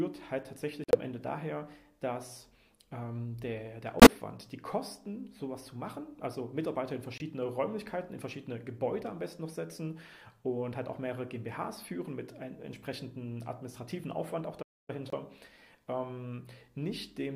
rührt halt tatsächlich am Ende daher, dass ähm, der, der Aufwand, die Kosten, sowas zu machen, also Mitarbeiter in verschiedene Räumlichkeiten, in verschiedene Gebäude am besten noch setzen und halt auch mehrere GmbHs führen mit einem entsprechenden administrativen Aufwand auch dahinter, ähm, nicht dem